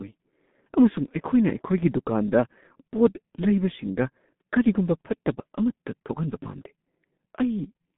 ꯎꯏ ꯑꯃꯁꯨꯡ ꯑꯩꯈꯣꯏꯅ ꯑꯩꯈꯣꯏꯒꯤ ꯗꯨꯀꯥꯟꯗ ꯄꯣꯠ ꯂꯩꯕꯁꯤꯡꯗ ꯀꯔꯤꯒꯨꯝꯕ ꯐꯠꯇꯕ ꯑꯃꯠꯇ ꯊꯣꯛꯍꯟꯕ ꯄꯥꯝꯗꯦ ꯫ ꯑꯩ